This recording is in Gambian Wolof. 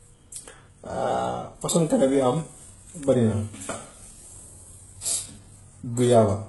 façon garab yi am bari na guyava